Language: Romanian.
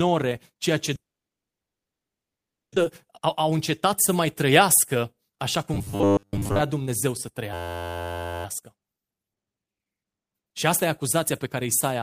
ignore ceea ce să, au, au încetat să mai trăiască așa cum, vor, cum vrea Dumnezeu să trăiască. Și asta e acuzația pe care Isaia